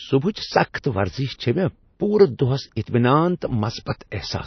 صبحٕچ سخٕت ورزش چھ مےٚ پوٗرٕ دۄہس اطمینان تہٕ مثبت احساس